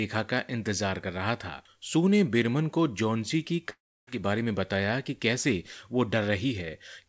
रेखा का इंतजार कर रहा था सू ने बिरमन को जॉनसी की के बारे में बताया कि कैसे वो डर रही है